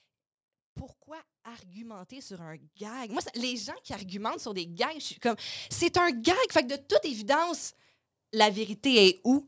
pourquoi argumenter sur un gag? Moi, les gens qui argumentent sur des gags, je suis comme, c'est un gag. Fait que de toute évidence, la vérité est où?